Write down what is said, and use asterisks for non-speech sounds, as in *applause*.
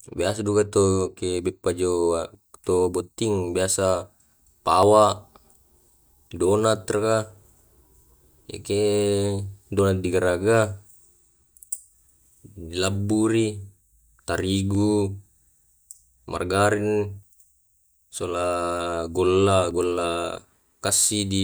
Biasa duka to ke beppa joa to botting biasa pawa, donat raka, eke donat digaraga, *hesitation* di labburi, tarigu, margarin, sola golla, golla kassi